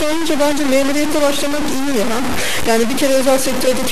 olunca bence memuriyette başlamak iyi ya. Yani bir kere özel sektördeki